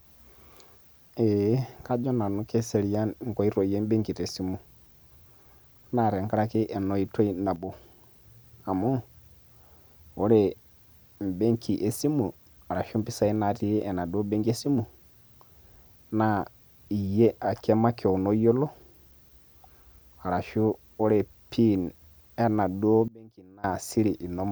Eeh, kajo nanu kesrian inkoitoi embeng'i te simu , naa tenkaraike enoitoi nabo, amu kore embeng'i esimu arashu impisai natii enaduo beng'i esimu naa iyie ake makewon oyiolo arashu kore pin enaduo beng'i ino naa siri ino